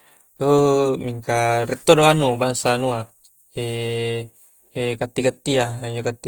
mingka riek todo anu, bangsa anua katti-kattia, iyanjo